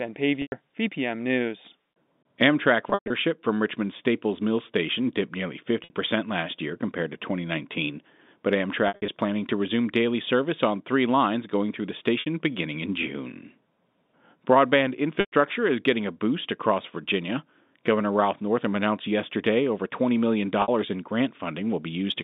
Ben Paviour, VPM News. Amtrak ridership from Richmond's Staples Mill station dipped nearly 50% last year compared to 2019, but Amtrak is planning to resume daily service on three lines going through the station beginning in June. Broadband infrastructure is getting a boost across Virginia. Governor Ralph Northam announced yesterday over $20 million in grant funding will be used to